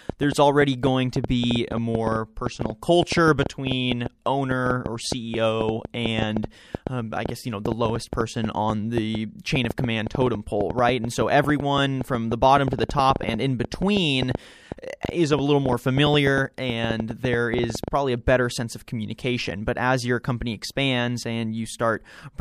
there's already going to be a more personal culture between owner or CEO and um, I guess, you know, the lowest person on the chain of command totem pole, right? And so everyone from the bottom to the top and in between is a little more familiar and there is probably a better sense of communication. But as your company expands and you start